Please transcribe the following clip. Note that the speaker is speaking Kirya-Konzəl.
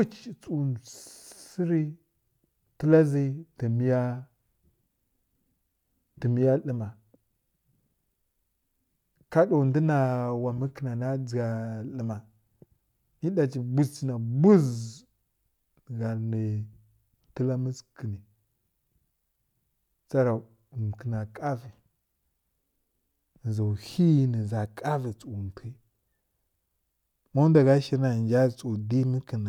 buch tsəw sirə twla zi tə mi ya tə miya ləma ka ɗa ndw na wa məkən ha dʒiga ləma mə ɗa zə buch buzz nə gha rəni twla məkəni tsro ni məkəna kha vi nə zi whi ni za kha vi tsəw ntwikə ma ndw gha shir na nə nja tsəw di məkən